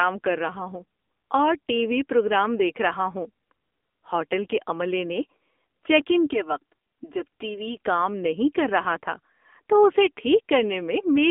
کر رہا ہوں اور ٹی وی پروگرام دیکھ رہا ہوں۔ ہوٹل کے عملے نے چیک ان کے وقت جب ٹی وی کام نہیں کر رہا تھا تو اسے ٹھیک کرنے میں میری